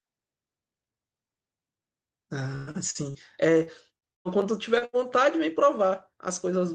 Ah, sim. É, então, quando tu tiver com vontade, vem provar as coisas